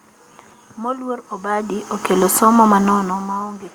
Moluor obadi okelo somo ma nono ma onge